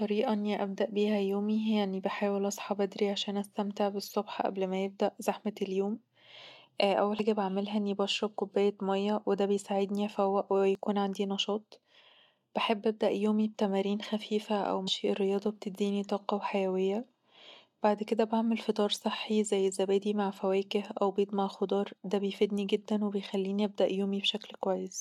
طريقه بحاول ابدأ بيها يومي هي اني بحاول اصحي بدري عشان أستمتع بالصبح قبل ما يبدأ زحمة اليوم، أول حاجة بعملها اني بشرب كوباية ميه وده بيساعدني أفوق ويكون عندي نشاط بحب أبدأ يومي بتمارين خفيفة أو مشي، الرياضة بتعطيني طاقة وحيوية بعد كده، بعمل فطار صحي، زي زبادي مع فواكه أو بيض مع خضار. ده بيفيدني جدًا وبيخليني أبدأ يومي بشكل كويس